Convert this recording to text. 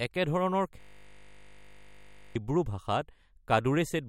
একেধৰণৰ হিব্ৰু ভাষাত কাদুৰেশ্বেট